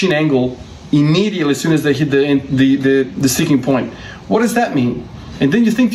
angle immediately as soon as they hit the the, the, the sticking point? What does that mean? And then you think to